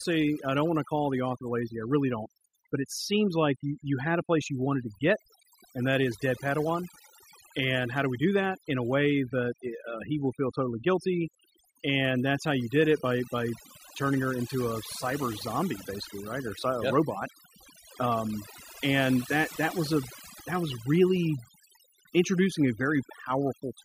say I don't want to call the author lazy. I really don't. But it seems like you you had a place you wanted to get, and that is Dead Padawan. And how do we do that in a way that eh, uh, he will feel totally guilty? And that's how you did it by by turning her into a cyber zombie, basically, right, or cy- yep. a robot. Um, and that that was a that was really introducing a very powerful